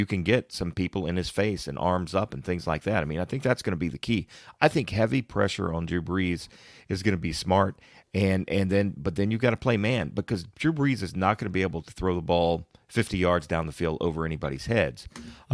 can get some people in his face and arms up and things like that, I mean, I think that's going to be the key. I think heavy pressure on Drew Brees is going to be smart, and and then but then you have got to play man because Drew Brees is not going to be able to throw the ball 50 yards down the field over anybody's heads.